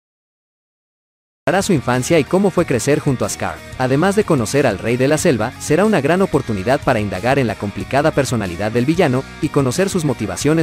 Explorará su infancia y cómo fue crecer junto a Scar. Además de conocer al Rey de la Selva, será una gran oportunidad para indagar en la complicada personalidad del villano y conocer sus motivaciones